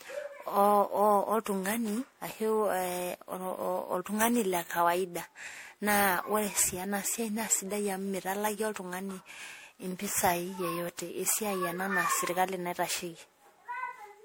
oltung'ani le kawaida, naa ore sii ena siai naa sidai amu meitalaki oltung'ani impisai yeyote, esiai ena naa sirkali naitasheiki.